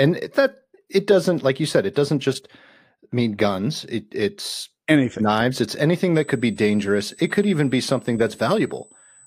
and that it doesn't like you said it doesn't just mean guns it, it's anything. Knives, it's anything that could be dangerous. It could even be something that's valuable.